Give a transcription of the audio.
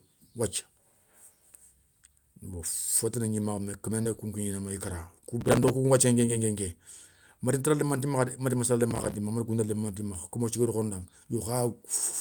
wathia fotagni makha mé kamenen nda kou nkigni némaŋa i kara. Kou biranto kounkou wathia nkénkénké méti tara léma nti makha dé, méti maslaléma kha nti makha métti gounda léma nti makha, kom wossou gada koŋanda yo kha, soro